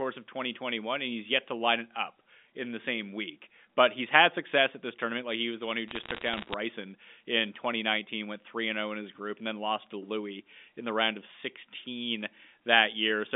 course of 2021, and he's yet to line it up in the same week. But he's had success at this tournament. Like he was the one who just took down Bryson in 2019, went 3 and 0 in his group, and then lost to Louis in the round of 16 that year. So